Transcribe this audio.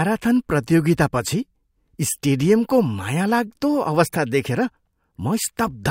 marathon प्रतियोगितापछि स्टेडियमको मायालाग्दो अवस्था देखेर म स्तब्ध